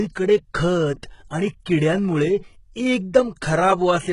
सगळीकडे खत आणि किड्यांमुळे एकदम खराब वास